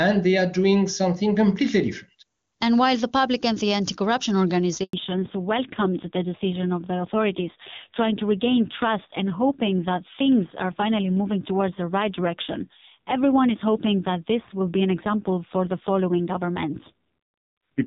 and they are doing something completely different. And while the public and the anti corruption organizations welcomed the decision of the authorities, trying to regain trust and hoping that things are finally moving towards the right direction, everyone is hoping that this will be an example for the following governments